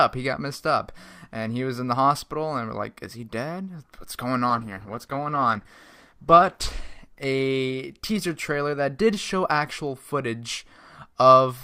up. He got messed up, and he was in the hospital. And we're like, is he dead? What's going on here? What's going on? But a teaser trailer that did show actual footage of